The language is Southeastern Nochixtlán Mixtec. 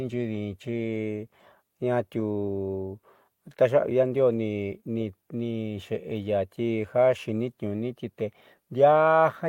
xiidin texa'ayi yandioo nini ni xeeyati jaxiiniitniuuniti te ndiaati